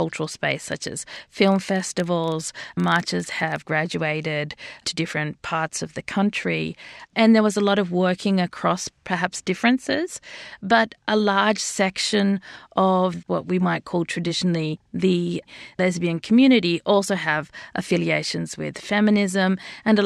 cultural space, such as film festivals, marches have graduated to different parts of the country. And there was a lot of working across perhaps differences, but a large section of what we might call traditionally the lesbian community also have affiliations with feminism, and a